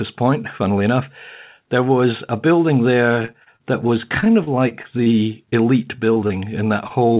Point, funnily enough. There was a building there that was kind of like the elite building in that whole